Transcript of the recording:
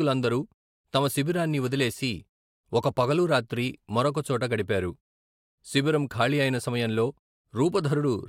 లందరూ తమ శిబిరాన్ని వదిలేసి, ఒక పగలూ రాత్రీ, మరొక చోట గడిపారు, శిబిరం ఖాళీ అయిన సమయంలో రూపధరుడు